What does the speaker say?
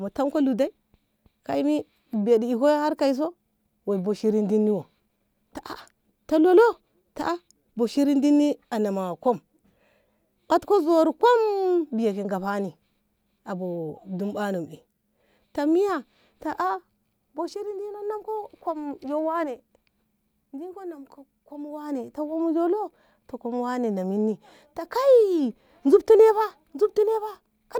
mu tanko luh dai kai mi beɗi iko har kaiso boshiri dino ta'a ta lolo ta boshiri dinni nama kom batko zori kom biya ngahani a boduɓɓano mi ta miya ta a boshiri dinni nama ko kom yo wane dino namko kom wane ta wom zo lo ta kom wane naminni ta kai zubti ne fa zubti ne fa kar